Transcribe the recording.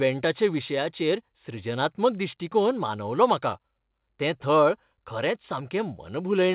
इव्हेंटाच्या विशयाचेर सृजनात्मक दिश्टीकोन मानवलो म्हाका. तें थळ खरेंच सामकें मनभुलयणें